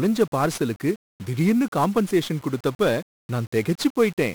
தொலஞ்ச பார்சலுக்கு திடீர்ன்னு காம்பென்சேஷன் குடுத்தப்ப நான் திகைச்சி போயிட்டேன்.